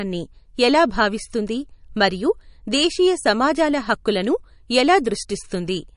ఎలా భావిస్తుంది మరియు దేశీయ సమాజాల హక్కులను ఎలా దృష్టిస్తుంది?